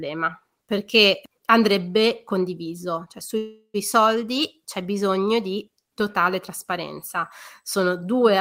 problema, perché andrebbe condiviso, cioè sui soldi c'è bisogno di totale trasparenza. Sono due adulti,